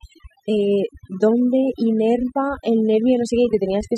eh, ¿dónde inerva el nervio? y No sé qué. Y te tenías que